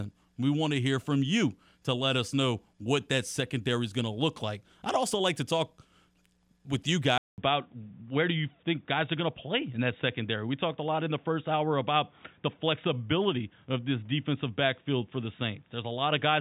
We want to hear from you to let us know what that secondary is going to look like. I'd also like to talk with you guys about where do you think guys are going to play in that secondary. We talked a lot in the first hour about the flexibility of this defensive backfield for the Saints. There's a lot of guys